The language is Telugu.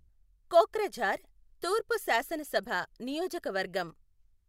కోక్రఝార్ తూర్పు శాసనసభ నియోజకవర్గం